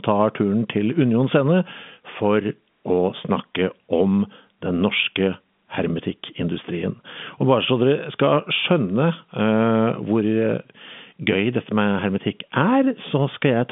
tar turen til Unions ende for å snakke om den norske hermetikkindustrien. Og bare så dere skal skjønne uh, hvor gøy dette med hermetikk er, så skal jeg